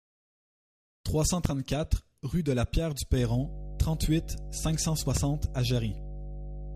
trois cent trente-quatre rue de la Pierre du Perron, trente-huit, cinq cent soixante à Jarrie